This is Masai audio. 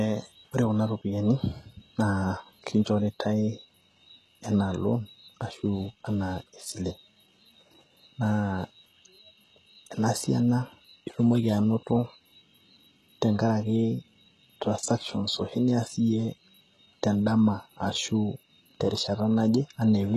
ore kuna ropiyiani naa kinchoritae anaa loan anaa esile. naa ena siana itumoki anoto, tenkaraki transactions oshi nias iyie tedama shu tesrishata naje, olopa,